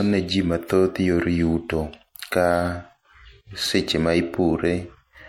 ne ji mathoth yor yuto ka seche ma ipure